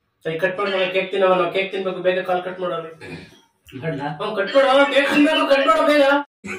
ಸರಿ ಕಟ್ ಮಾಡ್ಕೊಳ್ಳಿ ಕೇಕ್ ತಿನ್ನವ ನಾವು ಕೇಕ್ ತಿನ್ಬೇಕು ಬೇಗ ಕಾಲ್ ಕಟ್ ಮಾಡೋಣ ಹ್ಞೂ ಕಟ್ ಬೇಗ ಕಟ್ ಮಾಡೋ ಯಾರು